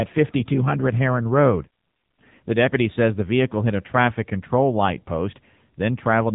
5200 Herrin Road. The deputy says the vehicle hit a traffic control light post, then traveled